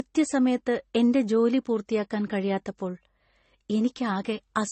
കൃത്യസമയത്ത് എന്‍റെ ജോലി പൂർത്തിയാക്കാൻ കഴിയാത്തപ്പോൾ എനിക്ക് ആകെ